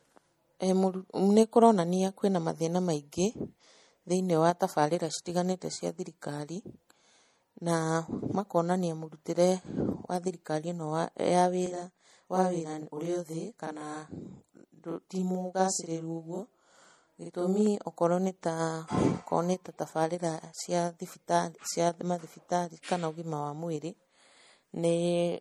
Nĩ kũronania kwĩna mathĩna maingĩ, thĩinĩ wa tabarĩra citiganĩte cia thirikari, na makonania mũritĩre wa thirikari ĩno ya wĩra, wa wĩra ũrĩothĩ, kana timũgacĩrĩru ũguo, gĩtũmĩ okorwo nĩta, okorwo nĩtatabarĩra cia mathibitarĩ, kana ũgima wa mwĩrĩ nĩ